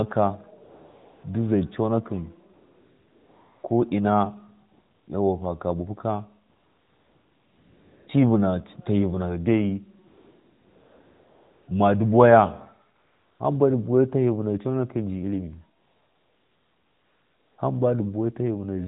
naka ndɨ zai coonakɨ ko ina faka yauwa faka bahuka ci bunahi, tahɨ vunahɨ jagi maa ndi buwaiya hamba vuvai tahi vunahɨ coonakɨ ji illimi hamba ndɨ vuwai tahi vunahi